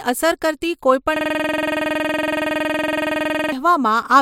અસર કરતી કોઈપણ કહેવામાં